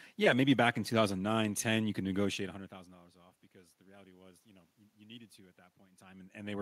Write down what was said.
yeah, maybe back in 2009, 10, you could negotiate $100,000 off because the reality was, you know, you, you, needed to at that point in time, and, and they were